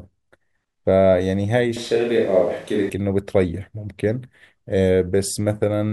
فيعني هاي الشغلة اه بحكي لك انه بتريح ممكن آه بس مثلا